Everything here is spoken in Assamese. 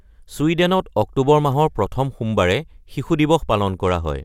ছুইডেনত অক্টোবৰ মাহৰ প্ৰথম সোমবাৰে শিশু দিৱস পালন কৰা হয়।